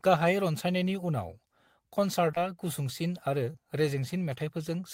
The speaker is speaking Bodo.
गाहाय रनसायनायनि उनाव, कनसार्टा गुसुंसिन आरो रेजेंसिन मेथायफोरजों